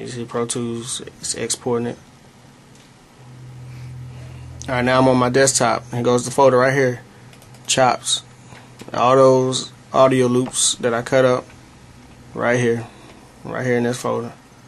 you see Pro Tools exporting it Alright, now I'm on my desktop. and goes the folder right here. Chops. All those audio loops that I cut up right here. Right here in this folder.